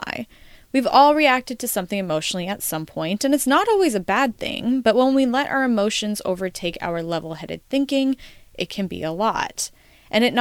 We've all reacted to something emotionally at some point, and it's not always a bad thing, but when we let our emotions overtake our level headed thinking, it can be a lot. And it